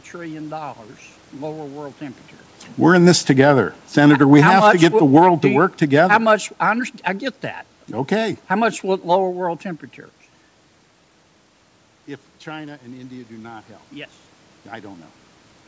trillion lower world temperature? We're in this together. Senator, we how have to get will, the world to you, work together. How much? I, understand, I get that. Okay. How much will lower world temperatures? If China and India do not help? Yes. I don't know.